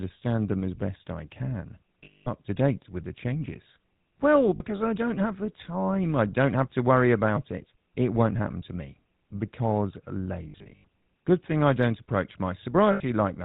understand them as best I can, up to date with the changes? Well, because I don't have the time. I don't have to worry about it. It won't happen to me. Because lazy. Good thing I don't approach my sobriety like